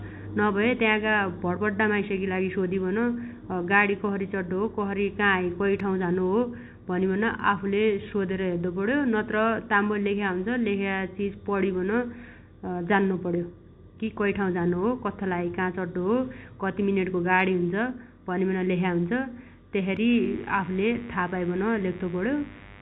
। नभए त्यागा भणपड्डा माइसगी लागि सोदिबन गाणी कसरी चड्डो हो कसरी काहै कै ठाउ झानो हो भनिबन आफुले सोदेर हेद्दोपण्यो नत्र ताम्बो लेख्या हुन्छ । लेख्या चिज पणिबन जान्नो पण्यो कि कै ठाउ झानो हो कथ्थलाहै का चड्डो हो कति मिनेटगो गाणी हुन्छ भनिबन लेख्या हुन्छ । त्यसरी आफुले था पाइबन लेख्तो पण्यो